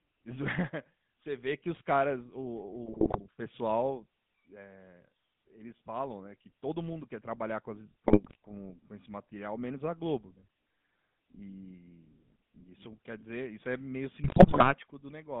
você vê que os caras, o, o pessoal, é, eles falam né, que todo mundo quer trabalhar com, as, com, com, com esse material, menos a Globo. Né? E isso quer dizer, isso é meio sintomático do negócio,